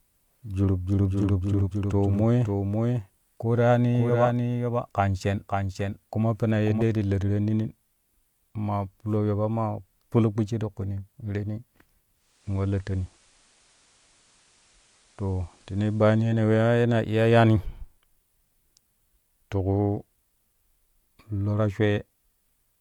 jurub jurub jurub to mo ye ko ta yaani yoba kan shen kuma penaa yaddee ti lariranninin maa fulo yoba ma ful kpicci te kuuni reni in wa lattoni to tere bayani yene weyaa ye na iya yaani yi kuu lo ta shwee